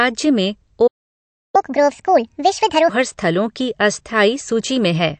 राज्य में oak grove school विश्व धरोहर स्थलों की अस्थायी सूची में है।